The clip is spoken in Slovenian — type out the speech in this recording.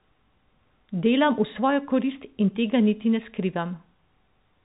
Delam v svojo korist in tega niti ne skrivam.